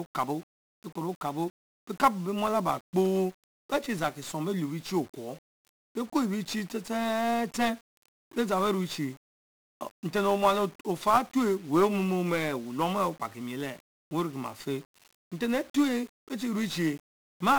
okabo beh kabo beh mund eby kpo, bechie dzan keshom ben we bitchie okurr bee kue bitchie tse tse tse beh dza berme cheh inten emual ofah ature, week ome me ome eluh alom, olom oh kpakimil this web rikie ma fen, uten atuch bechie me chie ma